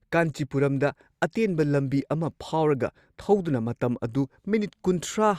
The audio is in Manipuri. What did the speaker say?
ꯀꯥꯟꯆꯤꯄꯨꯔꯝꯗ ꯑꯇꯦꯟꯕ ꯂꯝꯕꯤ ꯑꯃ ꯐꯥꯎꯔꯒ ꯊꯧꯗꯨꯅ ꯃꯇꯝ ꯑꯗꯨ ꯃꯤꯅꯤꯠ ꯳꯰